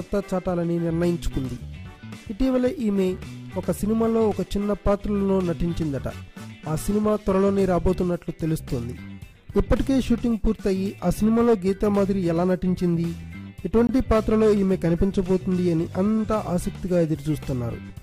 సత్తా చాటాలని నిర్ణయించుకుంది ఇటీవలే ఈమె ఒక సినిమాలో ఒక చిన్న పాత్రలో నటించిందట ఆ సినిమా త్వరలోనే రాబోతున్నట్లు తెలుస్తోంది ఇప్పటికే షూటింగ్ పూర్తయి ఆ సినిమాలో గీత మాదిరి ఎలా నటించింది ఎటువంటి పాత్రలో ఈమె కనిపించబోతుంది అని అంతా ఆసక్తిగా ఎదురుచూస్తున్నారు